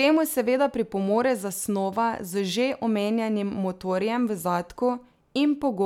temu seveda pripomore zasnova z že omenjenim motorjem v zadku in